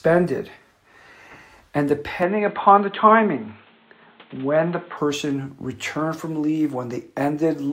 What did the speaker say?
suspended. And depending upon the timing, when the person returned from leave, when they ended